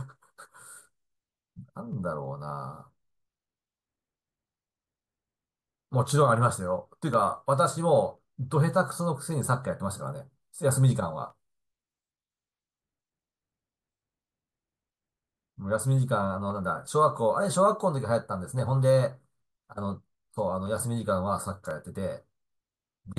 なんだろうな。もちろんありましたよ。っていうか、私も、ど下手くそのくせにサッカーやってましたからね。休み時間は。もう休み時間、あの、なんだ、小学校、あれ、小学校の時流行ったんですね。ほんで、あの、そう、あの、休み時間はサッカーやってて、で